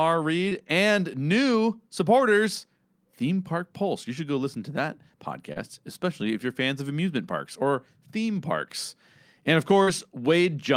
R. Reed, and new supporters, Theme Park Pulse. You should go listen to that podcast, especially if you're fans of amusement parks or theme parks. And of course, Wade